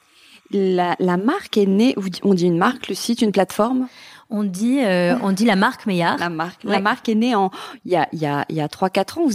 La, la, marque est née, on dit une marque, le site, une plateforme on dit, euh, on dit la marque Meillard. La marque. La marque est née en il y a il y trois quatre ans. Vous